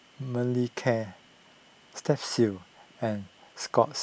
Manicare Strepsils and Scott's